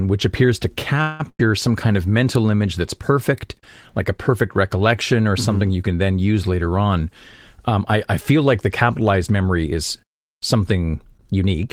which appears to capture some kind of mental image that's perfect, like a perfect recollection or mm-hmm. something you can then use later on. Um, I, I, feel like the capitalized memory is something unique.